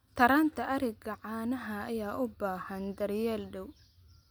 Taranta ariga caanaha ayaa u baahan daryeel dhow.